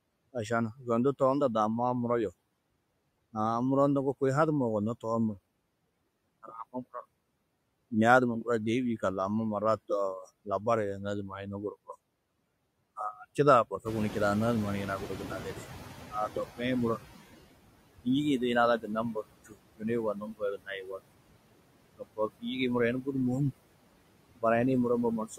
Ašan zondu to unda daamaá muro yohú. Aã muro unda ŋgo kôi hadumo yugonnó tohoo mu. Aã amma muro, bêni Aduma muro dêif yikallu, amma marat labar yidanodi, mai yunu guru ko. Čidaa borsu gunu, čidaanodi mannu yina guru gunna lidi. Aa to kuĩ muro, kînjigi-ĩ du yina ada gunna du čûo. Yunu yugonnó mbo yina gunna yugó ni. To koo, kînjigi-ĩ muro yunu budi mûhim barayinĩ muro